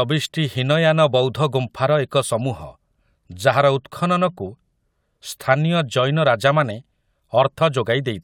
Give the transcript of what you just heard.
ଚବିଶଟି ହୀନୟାନ ବୌଦ୍ଧ ଗୁମ୍ଫାର ଏକ ସମୂହ ଯାହାର ଉତ୍‌ଖନନକୁ ସ୍ଥାନୀୟ ଜୈନ ରାଜାମାନେ ଅର୍ଥ ଯୋଗାଇ